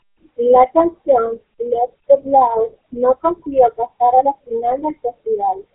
La canción "Let's get loud", no consiguió pasar a la final del festival.